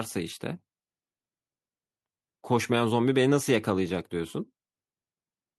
işte. Koşmayan zombi beni nasıl yakalayacak diyorsun.